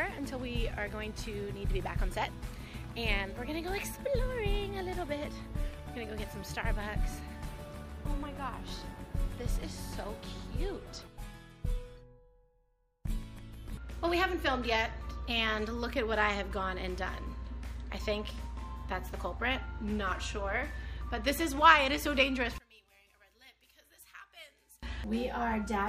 until we are going to need to be back on set. And we're gonna go exploring a little bit. We're gonna go get some Starbucks. Oh my gosh, this is so cute. Well, we haven't filmed yet, and look at what I have gone and done. I think that's the culprit, not sure. But this is why it is so dangerous for me wearing a red lip because this happens. We are dabbing